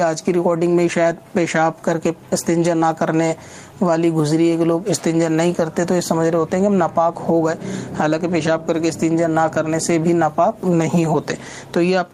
आज की रिकॉर्डिंग में शायद पेशाब करके इस्तेंजा ना करने वाली गुजरी है कि लोग इस्तिंजा नहीं करते तो ये समझ रहे होते हैं कि हम नापाक हो गए हालांकि पेशाब करके इस्तिंजा ना करने से भी नापाक नहीं होते तो ये आप